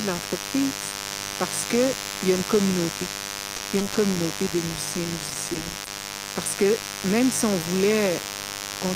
de l'entreprise parce qu'il y a une communauté. Il y a une communauté de musiciens et musiciennes. Parce que même si on voulait